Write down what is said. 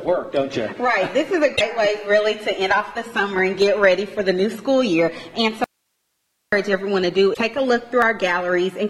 to work, don't you? Right. This is a great way, really, to end off the summer and get ready for the new school year. And so. encourage everyone to do take a look through our galleries and